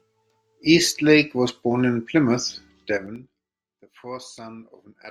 Eastlake was born in Plymouth, Devon, the fourth son of an